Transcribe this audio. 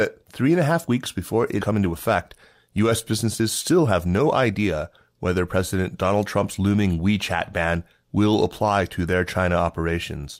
that three and a half weeks before it come into effect, U.S. businesses still have no idea whether President Donald Trump's looming WeChat ban will apply to their China operations.